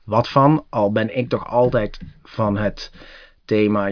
wat van. Al ben ik toch altijd van het thema je